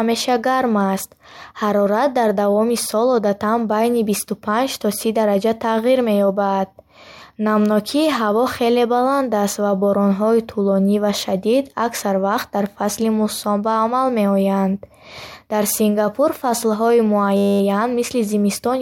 ҳамеша гарм аст. Ҳарорат дар давоми сол одатан байни бисту панҷ то сӣ дараҷа тағйир меёбад. Намнокии ҳаво хеле баланд аст ва боронҳои тӯлонӣ ва шадид аксар вақт дар фасли муссон ба амал меоянд. Дар Сингапур фаслҳои муайян, мисли зимистон